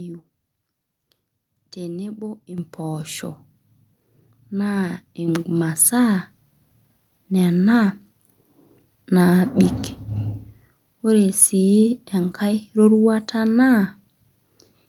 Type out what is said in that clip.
tenebo impoosho, naa imasaa nena naabik. Ore sii enkai roruata naa